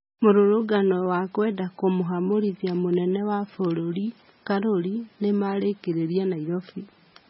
Mĩrũrũngano ya kwenda kũmũhamurĩthĩa mũnene wa bũrũri Karuri nĩmarekĩkire Nairobi